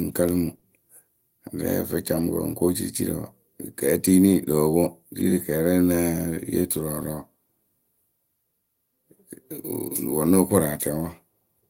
kǝlɨ mɨ ŋwɨ. ne yee ǝfɨcamɨkǝ wɨ ŋ ko ciriciri kɛɛtiini loo poŋ ri rɨ kɛɛyǝ rɛ yee turɔɔrɔɔ, wǝ nóo koru atɛŋ wǝ